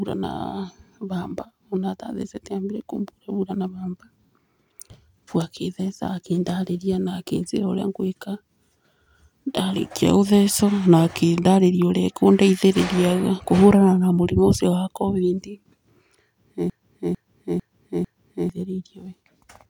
na bamba, ona ata thecetĩ ambĩre kũhũrahũra na bamba arabũ akĩtheca na akĩndarerĩa na akĩnjera ũrĩa ngũĩka. Ndarekĩa kũthecũwo na akĩndarerĩa ũrĩa ekũo ndeĩthererĩa kũhũrana na mũrĩmo ũcĩo wa covĩd andeĩtherĩrĩe.